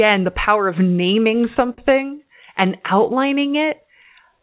again, the power of naming something and outlining it,